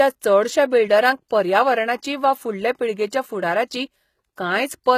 चडशा बिल्डरांक पर्यावरणाची वा फुडले पिळगेच्या फुडाराची कांयच